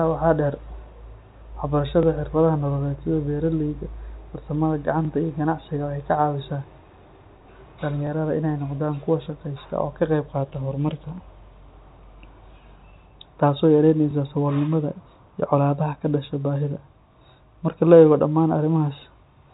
waxaa dheer, waxbarashada xirfadaha nololeed sida beeraleyda, farsamada gacanta iyo ganacsiga waxay ka caawisaa dhalinyarada inay noqdaan kuwo shaqaysta oo ka qayb qaata horumarka, taasoo yareyneysa saboolnimada iyo colaadaha ka dhasha baahida. Marka la eego dhamaan arrimahaas,